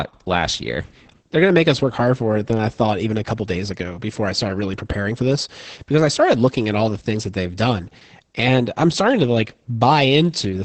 last year they're going to make us work harder for it than I thought even a couple days ago before I started really preparing for this because I started looking at all the things that they've done and I'm starting to like buy into the